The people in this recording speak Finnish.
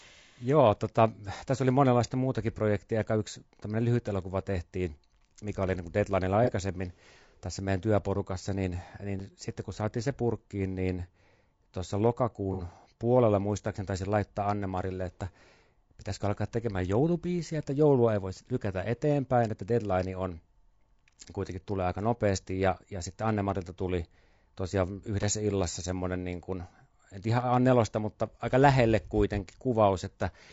Joo, tota, tässä oli monenlaista muutakin projektia, joka yksi tämmöinen lyhyt elokuva tehtiin, mikä oli niin deadlineilla aikaisemmin tässä meidän työporukassa, niin, niin sitten kun saatiin se purkkiin, niin – tuossa lokakuun puolella muistaakseni taisin laittaa Annemarille, että pitäisikö alkaa tekemään joulubiisiä, että joulua ei voi lykätä eteenpäin, että deadline on kuitenkin tulee aika nopeasti ja, ja sitten Annemarilta tuli tosiaan yhdessä illassa semmoinen niin kuin, en ihan annelosta, mutta aika lähelle kuitenkin kuvaus, että